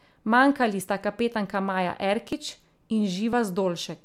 Manjkali sta kapetanka Maja Erkič in Živa Zdolšek.